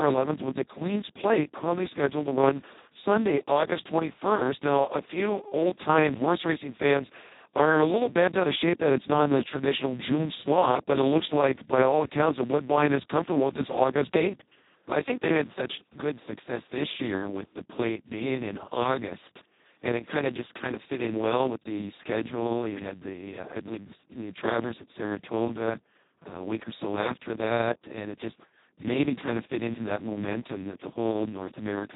11th, with the Queen's Plate currently scheduled to run Sunday, August 21st. Now, a few old time horse racing fans are a little bent out of shape that it's not in the traditional June slot, but it looks like, by all accounts, that Woodbine is comfortable with this August date. Well, I think they had such good success this year with the plate being in August, and it kind of just kind of fit in well with the schedule. You had the, uh, I believe, the, the Travers at Saratoga uh, a week or so after that, and it just – maybe kind of fit into that momentum that the whole North American